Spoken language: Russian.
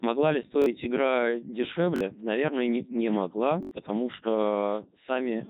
Могла ли стоить игра дешевле? Наверное, не, не могла, потому что сами